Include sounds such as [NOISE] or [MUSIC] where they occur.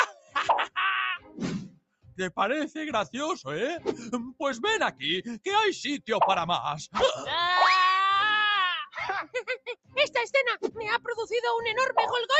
[LAUGHS] Ah, ¿Te parece gracioso, eh? Pues ven aquí, que hay sitio para más. Ah. [LAUGHS] Esta escena me ha producido un enorme holgorio.